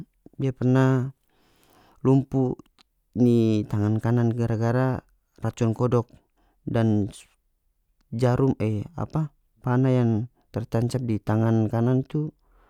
dia perna lumpu ini tangan kanan gara-gara racun kodok dan jarum e apa pana yang tertancap di tangan kanan tu